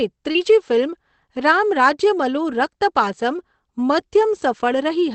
ત્રીજી ફિલ્મ 'રામ રાજ્યમલૂ રક્ત પાસમ' મધ્યમ સફળ રહી